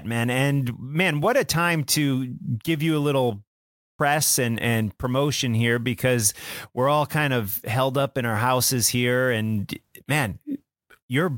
man. And man, what a time to give you a little press and and promotion here because we're all kind of held up in our houses here and man your